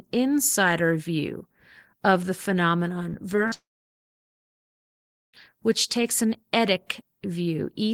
insider view of the phenomenon versus which takes an etic view, E